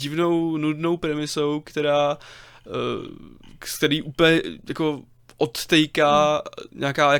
divnou, nudnou premisou, která s eh, který úplně jako odtejká hmm. nějaká